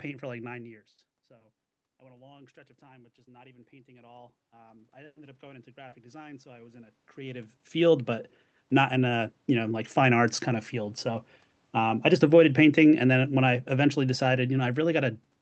paint for like nine years. So I went a long stretch of time with just not even painting at all. Um, I ended up going into graphic design, so I was in a creative field, but not in a you know like fine arts kind of field. So um, I just avoided painting, and then when I eventually decided, you know, I've really got to